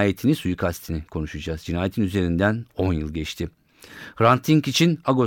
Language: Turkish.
cinayetini, suikastini konuşacağız. Cinayetin üzerinden 10 yıl geçti. Hrant Dink için Agos